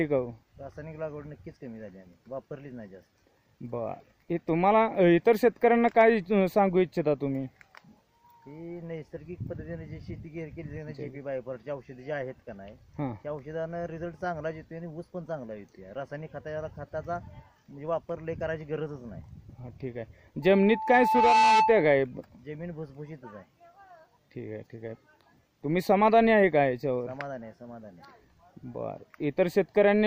का हो? रासायनिक लागवड नक्कीच कमी झाली आम्ही वापरलीच नाही जास्त बर हे तुम्हाला इतर शेतकऱ्यांना काय सांगू इच्छिता तुम्ही ती नैसर्गिक पद्धतीने जी शेती घेर केली जाते जे बी बायोपारची औषधं जी आहेत का नाही त्या औषधानं रिझल्ट चांगला येतोय आणि ऊस पण चांगला येतोय रासायनिक खताला खताचा म्हणजे वापर लय करायची गरजच नाही ठीक आहे जमिनीत काय सुधारणा होते काय जमीन भुसभुशीतच आहे ठीक आहे ठीक आहे तुम्ही समाधानी आहे का याच्यावर समाधान आहे समाधान आहे बर इतर शेतकऱ्यांनी